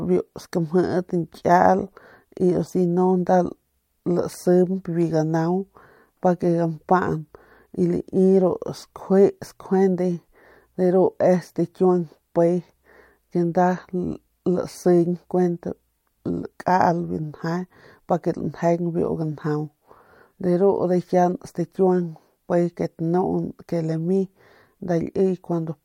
biu skamjit nkial u si no nda laseñp biu ganau pa ke gampan y lai ru skjuis nkjuande de ru ndujuy stikiuang mpe nda lasiñ nkjuende biu nje pa ke lanjeng biu ganjau de ru ndujuy stikiuang mpe ke tanun ke lami nda liy kun